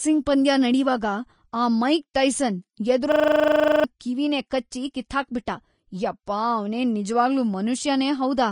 Boxing ಪಂದ್ಯ ನಡೀವಾಗ ಆ ಮೈಕ್‌ ಟೈಸನ್ ಎದುರಾಳಿ ಕಿವಿನೇ ಕಚ್ಬಿ ಕಿತ್ಹಾಕ್ಬಿಟ್ಟ, ಯಪ್ಪಾ ಅವ್ನೇನ್‌ ನಿಜ್ವಾಗ್ಲೂ ಮನುಷ್ಯನೇ ಹೌದಾ?!